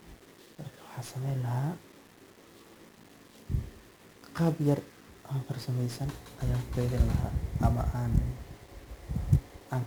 Marka, waxaan samayn lahaa qaab yer oo farsamaysan ayaan ukaydin lahaa ama aan ku hayn